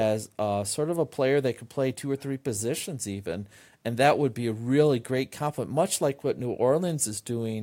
as a, uh, sort of a player that could play two or three positions even, and that would be a really great compliment, much like what New Orleans is doing